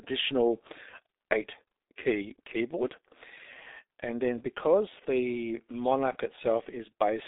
traditional eight key keyboard. And then because the Monarch itself is based